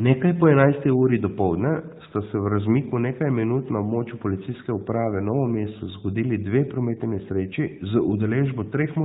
Nekaj po enajsti uri dopoldne sta se v razmiku nekaj minut na območju policijske uprave Novo mesto zgodili dve prometni nesreči z udeležbo treh